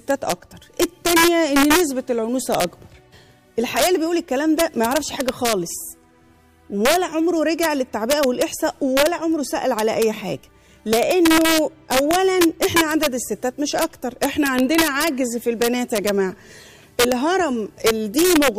الستات اكتر التانية ان نسبه العنوسه اكبر الحقيقه اللي بيقول الكلام ده ما يعرفش حاجه خالص ولا عمره رجع للتعبئه والاحصاء ولا عمره سال على اي حاجه لانه اولا احنا عدد الستات مش اكتر احنا عندنا عجز في البنات يا جماعه الهرم الديموغرافي